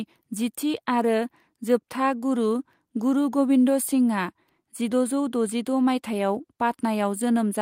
जिथि आरो जोबथा गुरु, गुरु गबिन्द सिंहआ, जिद'जौ द'जिद' मायथाइयाव पाटनायाव जोनोम